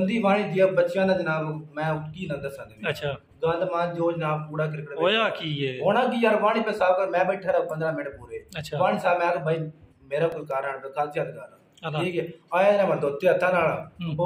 गंदी वाणी दिया बच्चियां जनाब मैं गंद जो जनाब कूड़ा होना की यार वाणी पे साहब मैं बैठा रहा 15 मिनट पूरे साहब मैं मेरा कुल कारण कालच्यात कारण ठीक है आया ना मन धोते हथा नाला